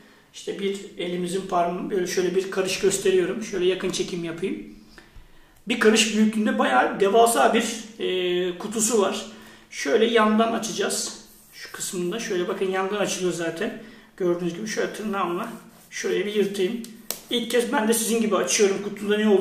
İşte bir elimizin parmağı böyle şöyle bir karış gösteriyorum. Şöyle yakın çekim yapayım. Bir karış büyüklüğünde bayağı devasa bir e, kutusu var. Şöyle yandan açacağız. Şu kısmında şöyle bakın yandan açılıyor zaten. Gördüğünüz gibi şöyle tırnağımla şurayı bir yırtayım. İlk kez ben de sizin gibi açıyorum. Kutuda ne